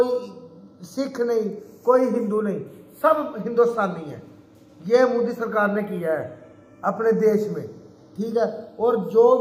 سکھ نہیں کوئی ہندو نہیں سب ہندوستانی ہیں یہ مودی سرکار نے کیا ہے اپنے دیش میں ٹھیک ہے اور جو